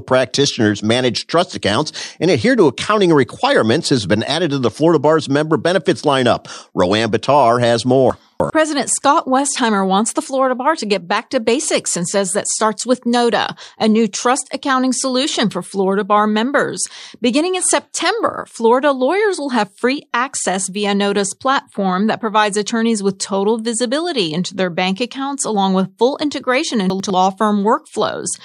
practitioners manage trust accounts and adhere to accounting requirements, has been added to the Florida Bar's member benefits lineup. Roanne Batar has more. President Scott Westheimer wants the Florida Bar to get back to basics and says that starts with Nota, a new trust accounting solution for Florida Bar members. Beginning in September, Florida lawyers will have free access via Nota's platform that provides attorneys with total visibility into their bank accounts along with full integration into law firm workflows.